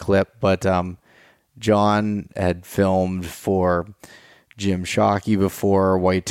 clip, but um, John had filmed for Jim Shockey before Whitetail